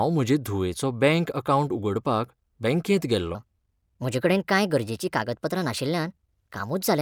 म्हजे धुवेचो bank account उगडपाक बँकेंत गेल्लो, म्हजे कडेन कांय गरजेचीं कागदपत्रां नाशिल्ल्यान कामूच जालें